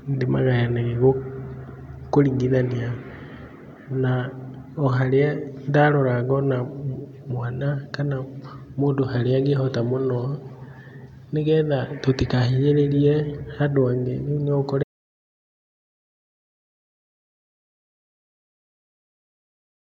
ndĩmagayanagia kũringithania o harĩa ndarora ngona mwana, kana mũndũ harĩa arahota mũno, nĩgetha tũtikahinyĩrĩrie andũ angĩ. Rĩu no ũkore